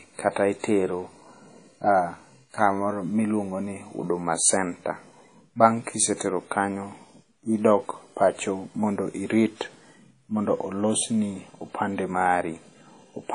kata itero kamoro miluongo ni huduma center. Bang' kisetero kanyo idok pacho mondo irit mondo olosni opande mari.